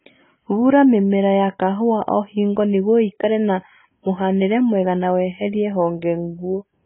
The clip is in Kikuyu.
Bura mĩmera ya kahũa o hingo nĩguo ĩikare na mũhanĩre mwega na weherie honge nguũ